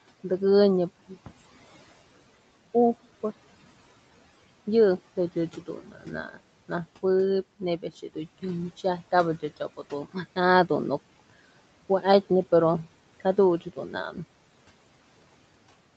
tëkënyëp ujpë yë ëch dun na najuëb neyb a'ax jedun tyunën kabëch ëch ob dun mana nuk wa'atñyë pero duch dun na